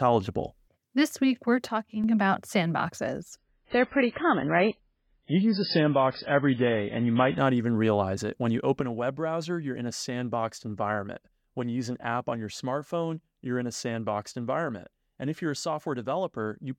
intelligible. This week, we're talking about sandboxes. They're pretty common, right? You use a sandbox every day, and you might not even realize it. When you open a web browser, you're in a sandboxed environment. When you use an app on your smartphone, you're in a sandboxed environment. And if you're a software developer, you